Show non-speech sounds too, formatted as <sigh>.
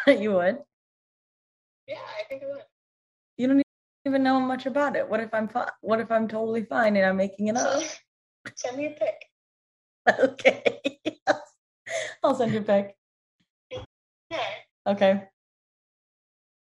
you would. Yeah, I think I would. You don't even know much about it. What if I'm fi- what if I'm totally fine and I'm making it up? <laughs> Send me a pic. <laughs> Okay. <laughs> I'll send you a pic. Okay. Okay.